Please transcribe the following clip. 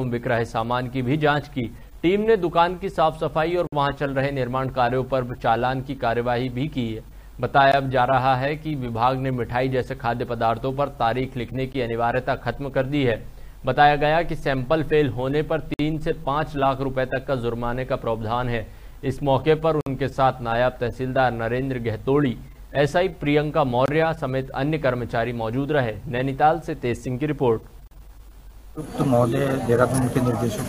में बिक रहे सामान की भी जांच की टीम ने दुकान की साफ सफाई और वहां चल रहे निर्माण कार्यों पर चालान की कार्यवाही भी की है बताया जा रहा है कि विभाग ने मिठाई जैसे खाद्य पदार्थों पर तारीख लिखने की अनिवार्यता खत्म कर दी है बताया गया कि सैंपल फेल होने पर तीन से पाँच लाख रुपए तक का जुर्माने का प्रावधान है इस मौके पर उनके साथ नायब तहसीलदार नरेंद्र गहतोड़ी एसआई प्रियंका मौर्य समेत अन्य कर्मचारी मौजूद रहे नैनीताल से तेज सिंह की रिपोर्ट तो महोदय देहरादून के निर्देशों